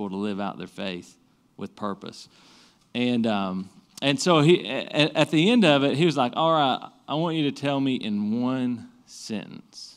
to live out their faith with purpose. And, um, and so he, at, at the end of it, he was like, All right, I want you to tell me in one sentence